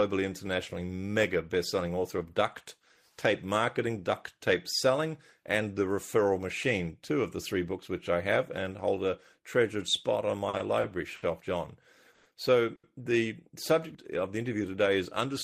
globally, internationally, mega best-selling author of Duct Tape Marketing, Duct Tape Selling, and The Referral Machine, two of the three books which I have and hold a treasured spot on my library shelf, John. So, the subject of the interview today is understanding